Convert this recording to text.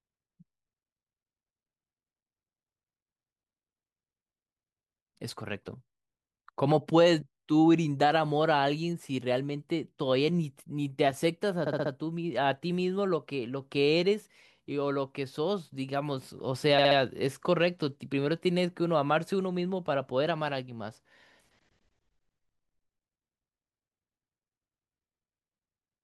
Es correcto. ¿Cómo puedes tú brindar amor a alguien si realmente todavía ni, ni te aceptas a, tú, mi- a ti mismo lo que, lo que eres y- o lo que sos, digamos? O sea, es correcto. ti- Primero tienes que uno amarse uno mismo para poder amar a alguien más.